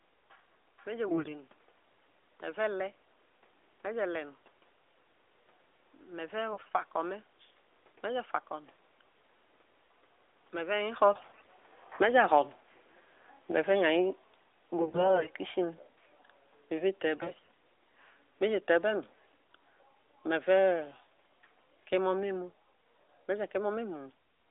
me je were me ve le me je u no meve fa ako me me fa ako no me ve ye ho me ve fa ako me me je fa ako no me ve ye ho me je ho no mere nya hi kpo bo ikishini me re the ebe me je the ebu no me re ke emo me emu me je ke emo me emu no